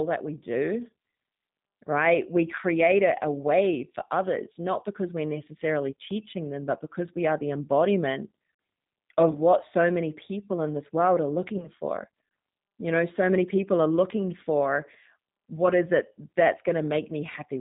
that we do, right, we create a, a way for others, not because we're necessarily teaching them, but because we are the embodiment of what so many people in this world are looking for. You know, so many people are looking for what is it that's going to make me happy?